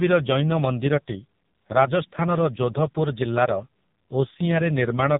ଜୈନ ମନ୍ଦିରଟି ରାଜସ୍ଥାନର ଯୋଧପୁର ଜିଲ୍ଲାର ଓସିଆଁରେ ନିର୍ମାଣ